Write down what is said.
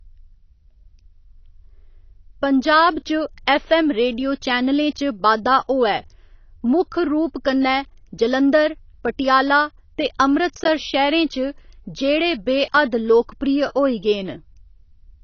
पंजाब च FM. Radio चैनलें च बाद्धा होआ ऐ, मुक्ख रूप कन्नै जालंधर, पटियाला ते अमृतसर शैह्‌‌‌रें च, जेह्‌‌ड़े बे हद्द लोकप्रिय होई गे न।